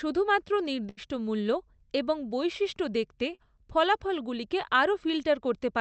শুধুমাত্র নির্দিষ্ট মূল্য এবং বৈশিষ্ট্য দেখতে ফলাফলগুলিকে আরও ফিল্টার করতে